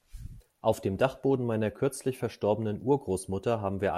Auf dem Dachboden meiner kürzlich verstorbenen Urgroßmutter haben wir